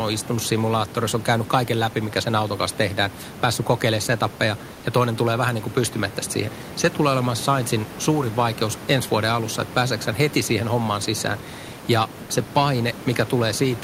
on istunut simulaattorissa, on käynyt kaiken läpi, mikä sen auton kanssa tehdään, päässyt kokeilemaan setappeja ja toinen tulee vähän niin kuin pystymättä siihen. Se tulee olemaan Sainzin suurin vaikeus ensi vuoden alussa, että pääseekö heti siihen hommaan sisään. Ja se paine, mikä tulee siitä,